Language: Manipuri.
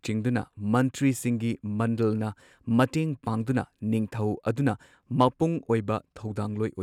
ꯂꯨꯆꯤꯡꯗꯨꯅ ꯃꯟꯇ꯭ꯔꯤꯁꯤꯡꯒꯤ ꯃꯟꯗꯜꯅ ꯃꯇꯦꯡ ꯄꯥꯡꯗꯨꯅ ꯅꯤꯡꯊꯧ ꯑꯗꯨꯅ ꯃꯄꯨꯡ ꯑꯣꯏꯕ ꯊꯧꯗꯥꯡꯂꯣꯏ